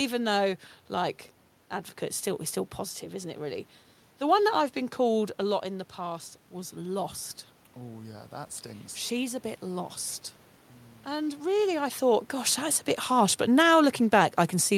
even though like advocate still is still positive, isn't it? Really. The one that I've been called a lot in the past was lost. Oh yeah, that stings. She's a bit lost. Hmm. And really, I thought, gosh, that's a bit harsh. But now looking back, I can see